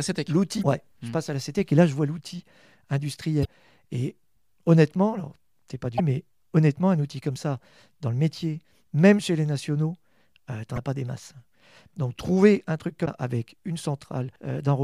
la CETEC. E l'outil, ouais. Je hmm. passe à la CETEC e et là, je vois l'outil industriel. Et honnêtement, alors, t'es pas du mais honnêtement, un outil comme ça, dans le métier, même chez les nationaux, tu euh, t'en as pas des masses. Donc, trouver un truc comme avec une centrale euh,